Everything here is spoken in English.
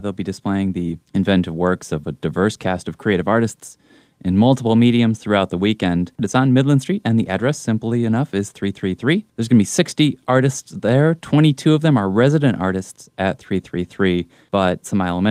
they'll be displaying the inventive works of a diverse cast of creative artists in multiple mediums throughout the weekend. It's on Midland Street, and the address, simply enough, is 333. There's going to be 60 artists there. 22 of them are resident artists at 333, but it's a Milo